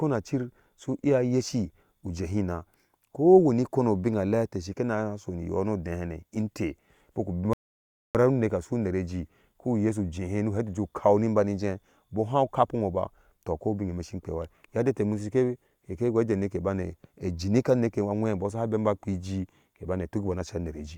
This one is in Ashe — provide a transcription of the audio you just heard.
kona chir su iya yesu ujehi inaa ko wani kono abin aleyaete sikena soniyono dehane mte bika bera nu neka su unereji ku yesujehe nu heti ju kan ni bani mje bu hau kapi whoba to akoi ubing eme sin phewa yadda ete yom sike wejen. neke jinika neve awebo saha bembo pheji na so a nereji.